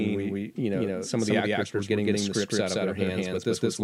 we you know some of the actors were getting the scripts out of their hands but this